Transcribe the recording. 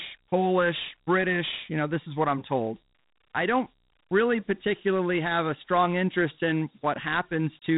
Polish, British. You know, this is what I'm told. I don't really particularly have a strong interest in what happens